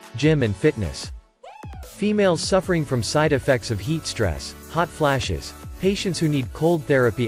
gym and fitness. Females suffering from side effects of heat stress, hot flashes, patients who need cold therapy